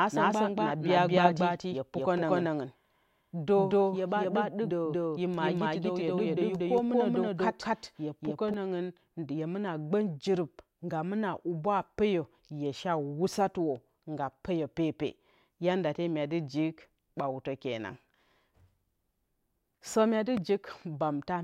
nasǝ mgban na biyara gbaati hye pukǝ nǝngɨn hyeɓa ɗikdǝ yǝ maggitɨdǝw ka kǝmɨnǝdǝw kat hye pukǝ nǝngrǝn jye mina gbǝn jirip a mɨna huba a peyǝ hye she wusatɨrǝ nga peyǝ pepe yendate myedɨ jik bwattǝ kenan, sǝ myedɨ jok bamta,